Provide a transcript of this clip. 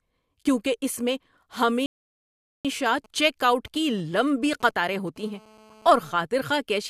کیونکہ اس میں ہمیشہ چیک آؤٹ کی لمبی قطاریں ہوتی ہیں اور خاطر خواہ کیشیئر